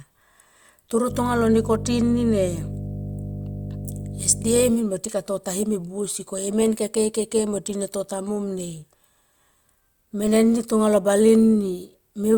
Toro tonga lon nekoti ne sda min mo tika tota him e buo si. Ko emen kekei kekei mo ti na tota mom ne mene ni tonga lo bale ni me